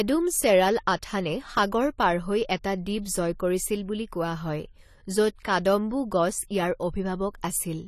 নেডুম Cheralathan সাগৰ পাৰ হৈ এটা দ্বীপ জয় কৰিছিল বুলি কোৱা হয়, য'ত কাদম্বু গছ ইয়াৰ অভিভাৱক আছিল।